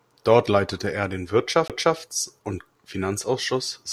Dort leitete er den Wirtschafts- und Finanzausschuss sowie